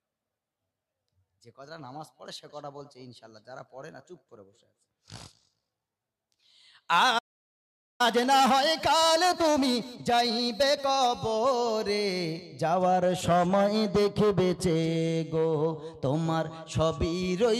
যে কটা নামাজ পড়ে সে কটা বলছে ইনশাল্লাহ যারা পড়ে না চুপ করে বসে আছে আজ না হয় কাল তুমি যাইবে কবরে যাওয়ার সময় দেখে চে গো তোমার সবই